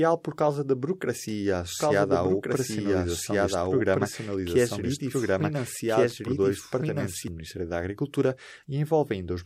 por causa da burocracia associada à operacionalização deste programa, que é gerido e financiado por dois departamentos do Ministério da Agricultura e ainda os